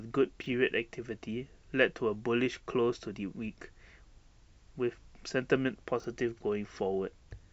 good period activity led to A bullish close to the week with sentiment positive going forward